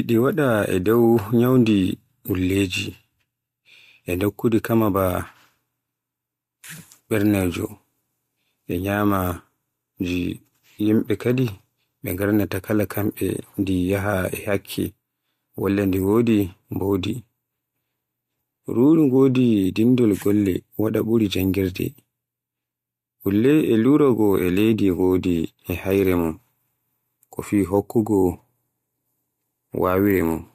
di waɗa e dow nyawdi mbaradi e ndikkudi kama ba ulle e nyamaaji, yimɓe kadi ɓe gardaata kala kamɓe nde yeehi e hakke walla nde wooɗan mbuddi. Ruuri ngoodi e dinndol folle wala ɓuri janngirde, kutiiru e larugo ngoodi e hayre mum, ko fii hokkugo waawiire mun.